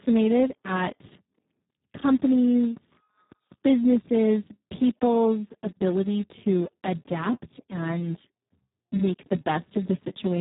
fascinated at companies businesses people's ability to adapt and make the best of the situation.